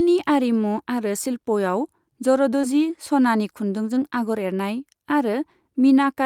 आरिमु आरो शिल्पयाव, जरद'जी, सनानि खुन्दुंजों आगर एरनाय आरो मीनाकारी,